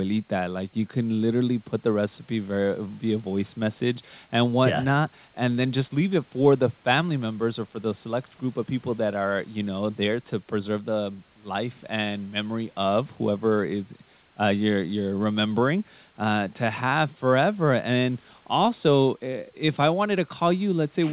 abuelita like you can literally put the recipe via voice message and whatnot yeah. and then just leave it for the family members or for the select group of people that are you know there to preserve the life and memory of whoever is uh, you're you're remembering uh, to have forever. And also, eh, if I wanted to call you, let's say